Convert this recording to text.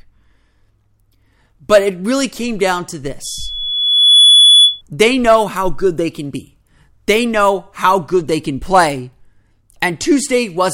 But it really came down to this they know how good they can be, they know how good they can play. And Tuesday wasn't